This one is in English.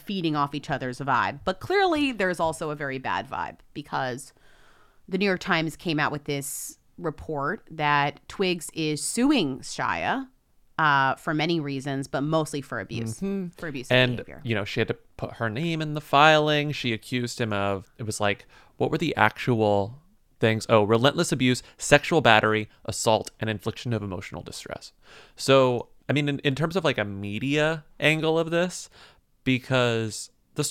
feeding off each other's vibe, but clearly there's also a very bad vibe because the New York Times came out with this report that Twigs is suing Shia uh, for many reasons, but mostly for abuse, mm-hmm. for abuse and behavior. you know she had to put her name in the filing. She accused him of it was like what were the actual things? Oh, relentless abuse, sexual battery, assault, and infliction of emotional distress. So I mean, in, in terms of like a media angle of this, because the